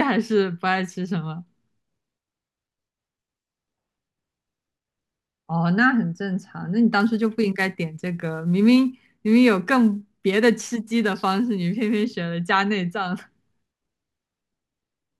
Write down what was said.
还是不爱吃什么？哦，那很正常。那你当初就不应该点这个，明明明明有更别的吃鸡的方式，你偏偏选了加内脏。